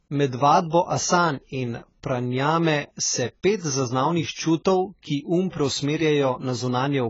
Med vadbo asan in pranajame se pet zaznavnih čutov, ki um preusmerjajo na zunanje